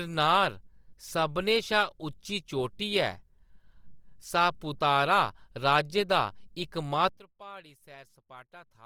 गिरनार सभनें शा उच्ची चोटी ऐ ते सापुतारा राज्य दा इकमात्र प्हाड़ी सैर-सपाटा